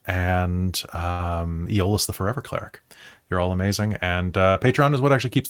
and um, Eolus the Forever Cleric. You're all amazing. And uh, Patreon is what actually keeps